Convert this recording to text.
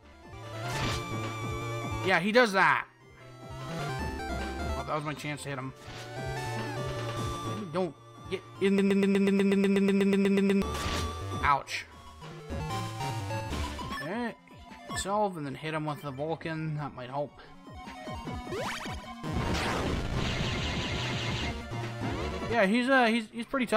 Yeah, he does that! Oh, that was my chance to hit him. Don't get in Ouch. and then hit him with the Vulcan. That might help. Yeah, he's uh, he's he's pretty